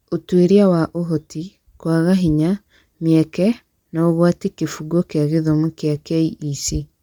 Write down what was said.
Ũtuĩria wa Ũhoti, kwaga hinya, mĩeke, na ũgwati kibungo kĩa gĩthomo kĩa KEC.